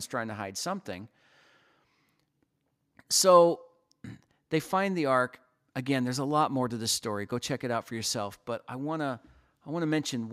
trying to hide something. So they find the ark. Again, there's a lot more to this story. Go check it out for yourself. But I want to I want to mention